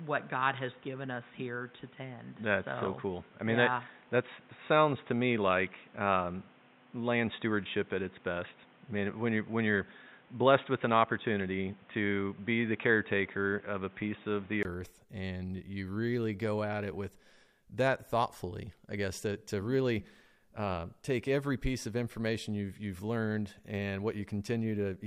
what God has given us here to tend. That's so, so cool. I mean, yeah. that sounds to me like um, land stewardship at its best. I mean, when you when you're blessed with an opportunity to be the caretaker of a piece of the earth and you really go at it with that thoughtfully, I guess, to, to really uh, take every piece of information you've, you've learned and what you continue to,